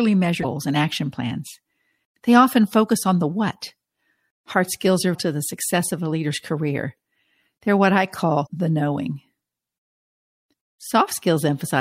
measured goals and action plans. They often focus on the what. Hard skills are to the success of a leader's career. They're what I call the knowing. Soft skills emphasize